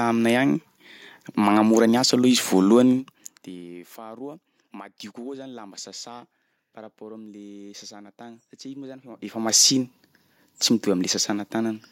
laha aminay agny, magnamora ny asa aloha izy voalohany de faharoa, madio kokoa zany lamba sasà par rapport am'le sasana tagna satria iny moa zany f- efa machine, tsy mitovy am'le sasana tanana.